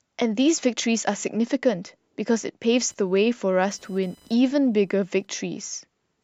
and these victories are significant because it paves the way for us to win even bigger victories